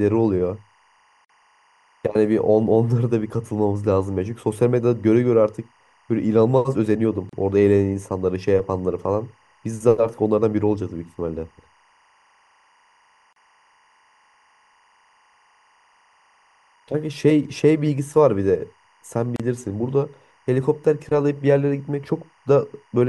oluyor. Yani bir on, onlara da bir katılmamız lazım ya. Çünkü sosyal medyada göre göre artık böyle inanılmaz özeniyordum. Orada eğlenen insanları şey yapanları falan. Biz de artık onlardan biri olacağız büyük ihtimalle. Kanka şey şey bilgisi var bir de. Sen bilirsin. Burada helikopter kiralayıp bir yerlere gitmek çok da böyle